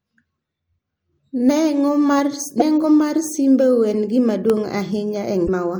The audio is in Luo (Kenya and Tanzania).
Nengo mar simbeu en gima duong' ahinya e ngimawa